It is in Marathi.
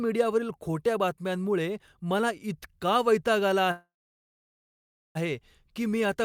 मीडियावरील खोट्या बातम्यांमुळे मला इतका वैताग आला आहे की मी आता